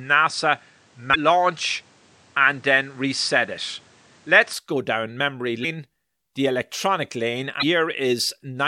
NASA manned launch and then reset it. Let's go down memory lane, the electronic lane, year is